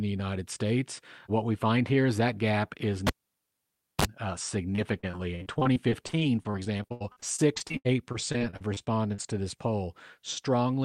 the United States, what we find here is that gap is uh, significantly. In 2015, for example, 68% of respondents to this poll strongly